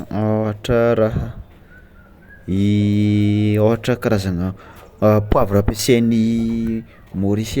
Ohatra raha i ôhatra karazana poivre ampiasan'ny Maorisien